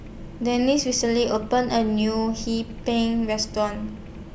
Dezzie recently opened A New Hee Pan Restaurant